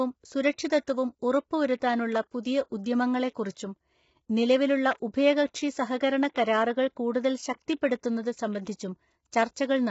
സുരക്ഷിതത്വവും ഉറപ്പുവരുത്താനുള്ള പുതിയ ഉദ്യമങ്ങളെക്കുറിച്ചും നിലവിലുള്ള ഉഭയകക്ഷിസഹകരണകരാറുകള്‍ കൂടുതല്‍ ശക്തിപ്പെടുത്തുന്നത് സംബന്ധിച്ചും ചര്ച്ചകള്‍